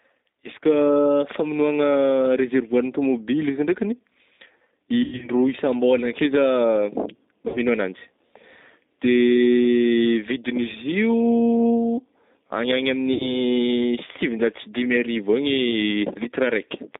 Izy ka famegnoana reservoir agna tômôbily zey ndrekagny, in-drôa isam-bolagna akeo zah mamegno agnanjy, de vidign'izy io agny agny amin'ny sivinjato sy dimy arivo agny litre raiky.